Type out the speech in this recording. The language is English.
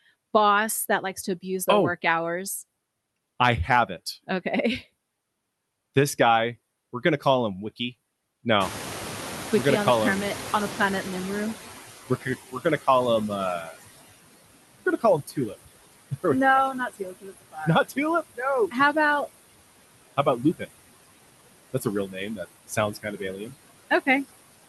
boss that likes to abuse their oh, work hours. I have it. Okay. This guy, we're going to call him Wiki. No. Wiki we're gonna on call the planet him, on the planet Nimru. We're we're going to call him uh we're going to call him Tulip. no, go. not Tulip cuz that's a flower. Not Tulip? No. How about How about Lupin? That's a real name that sounds kind of alien. Okay.